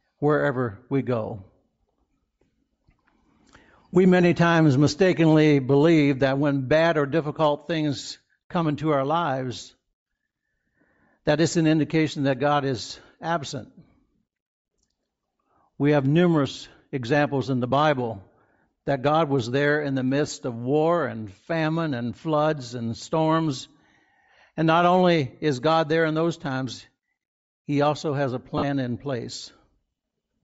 wherever we go. We many times mistakenly believe that when bad or difficult things come into our lives, that it's an indication that God is absent. We have numerous examples in the Bible that God was there in the midst of war and famine and floods and storms and not only is God there in those times, He also has a plan in place.